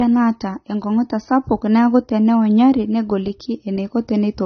nata enkongota sapuk niaku teneonyori negoliki eneiko teneitobir.